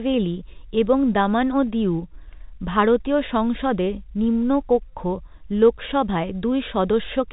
হাভেলি এবং দমন ও দিউ ভারতীয় সংসদের নিম্নকক্ষ লোকসভায় দুই সদস্যকে